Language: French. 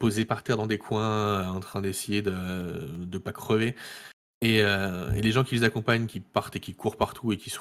posés par terre dans des coins en train d'essayer de ne pas crever, et, les gens qui les accompagnent, qui partent et qui courent partout et qui se